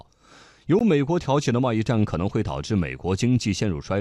由美国挑起的贸易战可能会导致美国经济陷入衰